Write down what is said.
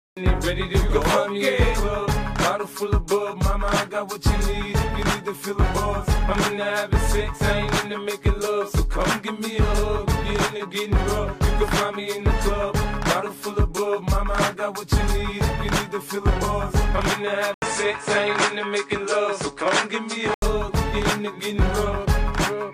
ready to go on your Bottle full of bug, mama, I got what you need you need to feel the buzz I'm in the having sex, I ain't into making love So come give me a hug, you're into getting rough can find me in the club. Bottle full of bub, mama, I got what you need. If you need to feel the buzz, I'm into having sex, I ain't into making love. So come give me a hug, get into getting rough